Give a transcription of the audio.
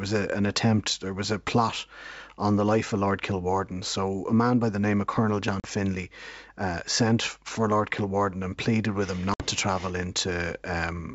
was a, an attempt. There was a plot on the life of Lord Kilwarden. So, a man by the name of Colonel John Finley uh, sent for Lord Kilwarden and pleaded with him not to travel into um,